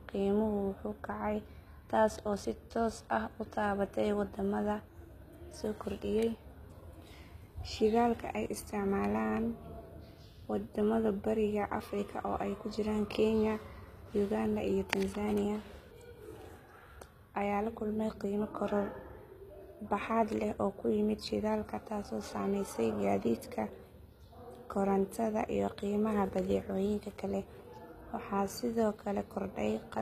qiimuhu wuu kacay taas oo si toos ah u taabatay wadamada soo kordhiyay shidaalka ay isticmaalaan. Wadamada Bariga Afrika oo ay ku jiraan kenya, ugandha iyo tanzaaniya ayaa la kulmay qiimo koror baaxad leh oo ku yimid shidaalka taasoo saameysay gaadiidka, korontada, iyo qiimaha badeecooyinka kale. Waxaa sidoo kale kordhay